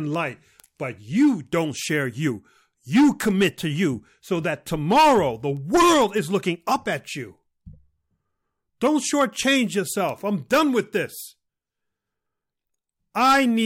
light, but you don't share you. You commit to you so that tomorrow the world is looking up at you. Don't shortchange yourself. I'm done with this. I